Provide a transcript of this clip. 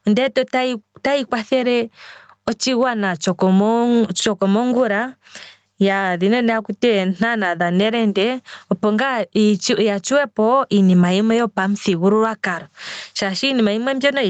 ondi wete otayi kwathele otshi gwana tshoko mongula, dhino ne hakuti eentana dha nelende opo ngaa dhi tshuwe iinima yimwe ypamuthigululwakalo, shaashi iinima yimwe mbyono